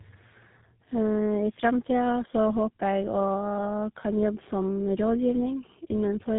I framtida så håper jeg å kan jobbe som rådgivning innen